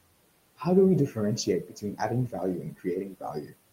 how do we differentiate between adding value and creating value